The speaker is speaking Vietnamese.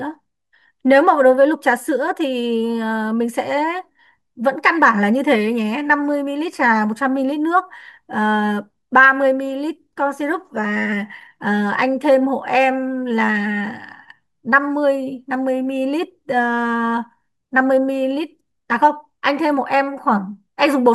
nếu mà đối với lục trà sữa thì ờ, mình sẽ vẫn căn bản là như thế nhé 50 ml trà 100 ml nước uh, 30 ml con syrup và ờ, anh thêm hộ em là 50 50 ml uh, 50 ml à không anh thêm hộ em khoảng anh dùng bột